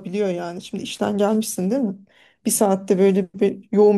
olabiliyor yani. Şimdi işten gelmişsin değil mi? Bir saatte böyle bir, yoğun